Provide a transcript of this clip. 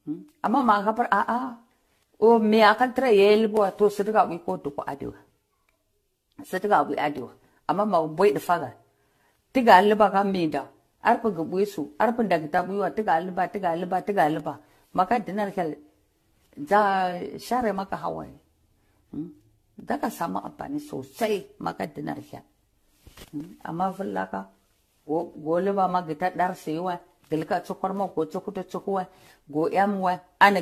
Amma mahabir an aha, o miva kaltra yo loba'a sutuka unu ko duku adua, su tuka adua, amma baku boi dutaka duka laba ka minda arbe kubuyi su arpida kuda buwoya tuke luba duka luba maka tinar hyel sa shane maka hawaye saka samu ambai sosai, makar duriar hyel, amma follaka ka laba ka do darsuyewa, loba tsuhu ka tsutsu huwa ko amiwa